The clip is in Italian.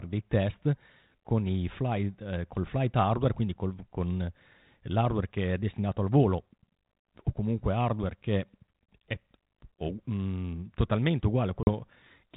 dei test con i flight, eh, col flight hardware, quindi col, con l'hardware che è destinato al volo o comunque hardware che è o, mh, mm, totalmente uguale a quello